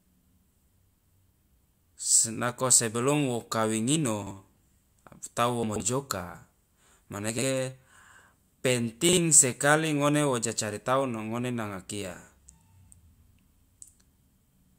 s- wo nako sebelum wo kawing ino atau wo mojoka manege penting sekali ngone wo cacari tau no ngone nanga kia,